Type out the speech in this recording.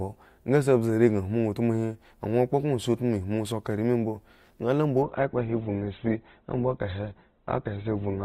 mbo nhasa bzu are ban hmu utmu hi a ŋwo sha kpo kahhasi utmu me hum ŋwo ka re mii mbo nha lembo la kpla he vhu nha tspi ambo kahe ekahe sa vhunha